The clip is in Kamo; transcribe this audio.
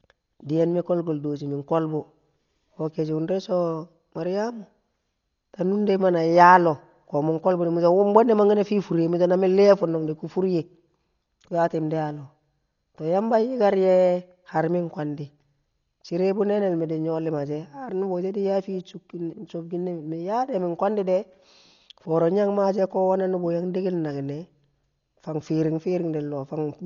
Diyen mi kol kol doshi min kolbu, ko keshi wundire so maryamu ta nunde mana yaa loh, ko mun kolbu di misho bonne mange na fii furie na min liye a funnung di ku furye, ku yatiyim de a hoh ko yamba yikar ye har min kwandi chire bu nenel me din nyo lima she har nubu she din yaa fii chukkin ne chobkin ne me min kwadi fooro nyi yang maa she nweh na nubu yang dekel nakine, fang fiirin fiiringel lo balla